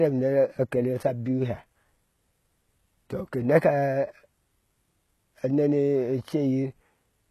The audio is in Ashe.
akele sha biwiha to ke neka a a aneni e ceyir